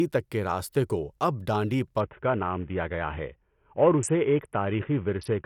تک کے راستے کو اب ڈانڈی پتھ کا نام دیا گیا ہے اور اسے ایک تاریخی ورثے